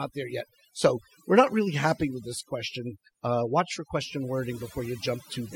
not there yet. So we're not really happy with this question. Uh, watch for question wording before you jump to the